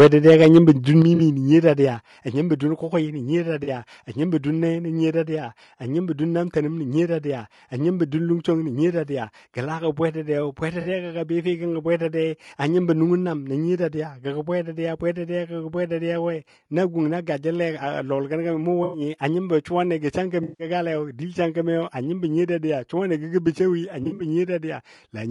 dadiyaga nyimbɔ dun mimi nən nyiyo dadiya a nyimbɔ dun kuki nən nyiyo dadiya a nyimbo dun ne nə nyiyo dadiya, a nyimbo dun namtənəm nnə nyiyo dadiya, a nyimbɔ dun lungson nə nyiyo dadiya gə la gɔ bwe dadiyai, bwe dadiya gɔ ga befe gəngɔ gə bwe dadiya a nyimbɔ nungənə nam nə nyiyo dadiya gə gɔ bwe da diya, bwe dadiyago gə bwe dadiya we? na gung na ga jəl le a lɔl gən mʊ we nyim a nyimbo suwa le gə sankame gala n dil sakame a nyimbɔ nyiyo dadiya suwagɔ gə bə Sawe a nyimbɔ nyiyo dadiya la